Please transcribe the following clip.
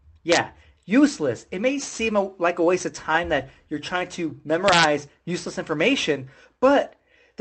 Yeah, useless. It may seem a, like a waste of time that you're trying to memorize useless information, but